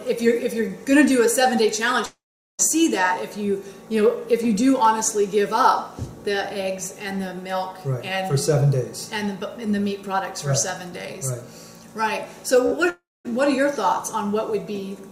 if you're if you're gonna do a seven day challenge, see that if you you know if you do honestly give up the eggs and the milk right. and for seven days and the and the meat products for right. seven days. Right. Right. So what what are your thoughts on what would be